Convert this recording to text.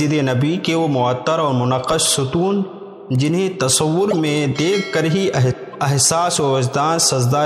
نبی کے وہ معطر اور منقش ستون جنہیں تصور میں دیکھ کر ہی احساس و وجدان سجدہ